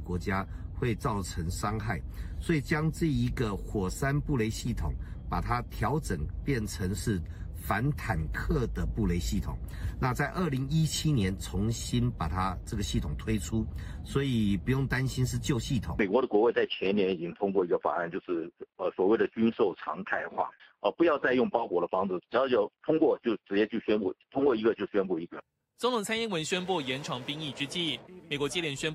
国家。会造成伤害，所以将这一个火山布雷系统，把它调整变成是反坦克的布雷系统。那在二零一七年重新把它这个系统推出，所以不用担心是旧系统。美国的国会在前年已经通过一个法案，就是呃所谓的军售常态化，呃不要再用包裹的方式，只要有通过就直接就宣布，通过一个就宣布一个。总统蔡英文宣布延长兵役之际，美国接连宣